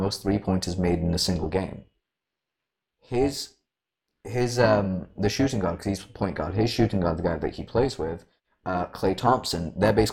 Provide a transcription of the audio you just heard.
most three pointers made in a single game his his um the shooting guard because he's point guard his shooting guard the guy that he plays with uh, klay thompson they're basically